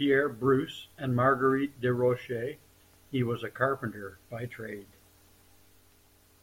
Pierre Bruce and Marguerite Desrosiers, he was a carpenter by trade.